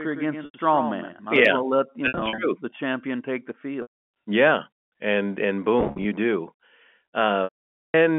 victory against a strong man. Might yeah, well let you know true. the champion take the field. Yeah, and and boom, you do. Uh, then